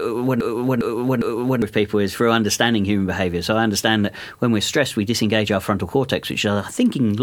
uh, with people is through understanding human behavior. So I understand that when we're stressed, we disengage our frontal cortex, which is our thinking,